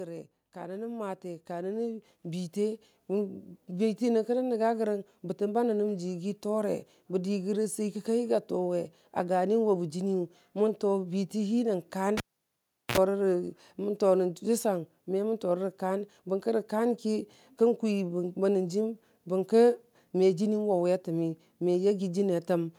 yəre ka nənə mate ka nənə bite biti nyən kən nən nənya yərəng bətəm ba nənəm ji yiyi tore bə digəra səi ki ka yiya to we a gani wabə jəniyu mən to bitəhi nən kan torərə mən to nən jʊsang me nən torə rə kan bər ki rə kan ki kən kwi bonənjəm bənki mə jəni wauwi a təmi me yagi jəni a təm